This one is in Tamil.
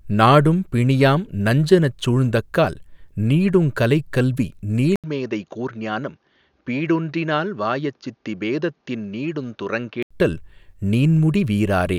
நாடும் பிணியாம் நஞ்சனஞ் சூழ்ந்தக்கால் நீடுங் கலைகல்வி நீள்மேதை கூர்ஞானம் பீடொன்றினால்வாயாச்சித்தி பேதத்தின் நீடுந்துரங்கேட்டல் நீண்முடி வீராறே.